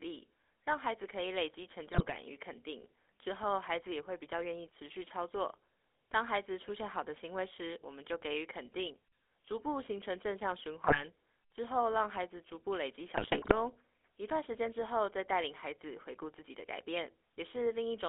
励，让孩子可以累积成就感与肯定。之后，孩子也会比较愿意持续操作。当孩子出现好的行为时，我们就给予肯定，逐步形成正向循环。之后，让孩子逐步累积小成功，一段时间之后，再带领孩子回顾自己的改变，也是另一种